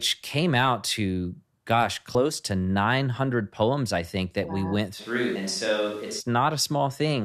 came out to, gosh, close to 900 poems, I think, that wow. we went through. And so it's not a small thing